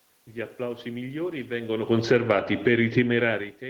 Gli applausi migliori vengono conservati per i temerari